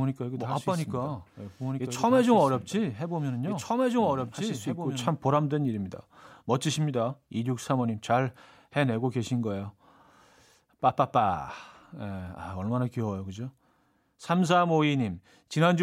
뭐 아빠니까, 예, 부모니까 이거 다 할 수 있습니다. 이게 처음에 좀 어렵지 해보면은요. 음, 하실 수 있고 참 보람된 일입니다. 멋지십니다. 2635님 잘 해내고 계신 거예요. 빠빠빠. 에, 예, 아, 얼마나 귀여워요. 그죠? 3352님,